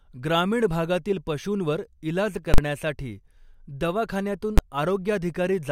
ग्रामीण भागातील पशूंवर इलाज करण्यासाठी दवाखान्यांतून आरोग्याधिकारी